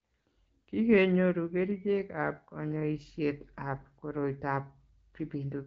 kikenyoru kerichekab kanyoisetab koroitab kipindupindu